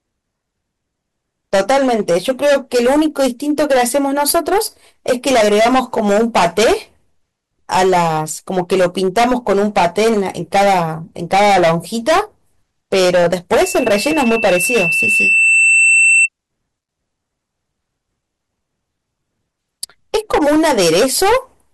totalmente. Yo creo que lo único distinto que le hacemos nosotros es que le agregamos como un paté a las, como que lo pintamos con un paté en, la- en cada, en cada lonjita, pero después el relleno es muy parecido, sí, sí. Es como un aderezo